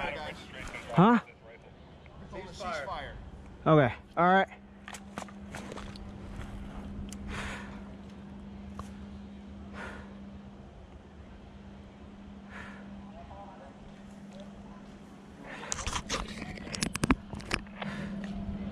guys. Huh? Ceasefire. Okay. All right.